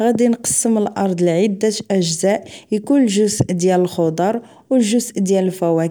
غادي نقسم الارض لعده اجزاء يكون الجزء ديال الخضار والجزء ديال الفواكه